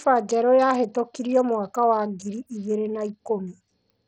njerũ yahetũkirio mwaka wa ngiri igĩrĩ na ikũmi